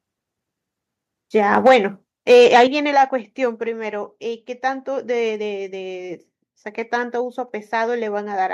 Ya, bueno, eh, ahí viene la cuestión primero, eh, ¿qué tanto de, de, de, o sea, qué tanto uso pesado le van a dar